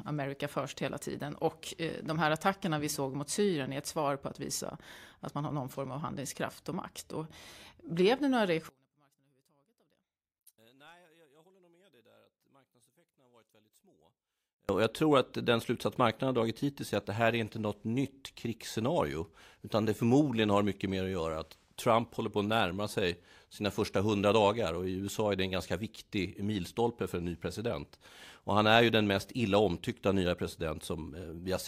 America first hela tiden och eh, de här attackerna vi såg mot Syrien är ett svar på att visa att man har någon form av handlingskraft och makt. Och blev det några reaktioner på marknaden överhuvudtaget av det? Eh, nej, jag, jag, håller nog med dig där att marknadseffekterna har varit väldigt små. Eh, och jag tror att den slutsats marknaden har dragit hittills är att det här är inte något nytt krigsscenario. Utan det förmodligen har mycket mer att göra att Trump håller på att närma sig sina första hundra dagar och i USA är det en ganska viktig milstolpe för en ny president. Och han är ju den mest illa omtyckta nya president som eh, vi har